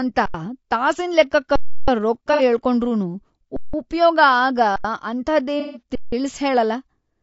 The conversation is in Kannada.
ಅಂತ ತಾಸಿನ್‌ ಲೆಕ್ಕಕ್ಕ ರೊಕ್ಕಾ ಯಳ್ಕೊಂಡ್ರುನೂ ಉಪಯೋಗ ಆಗ ಅಂಥಾದೇನೂ ತಿಳಿಸ್ಹೇಳಲ್ಲಲಾ